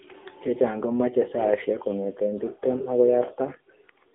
Chechang komeche saisiek kongete tiptem akoi artam